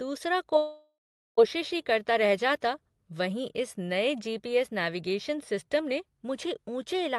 दूसरा कोशिश ही करता रह जाता, वहीं इस नए जी.पी. एस. नेविगेशन सिस्टम ने मुझे ऊंचे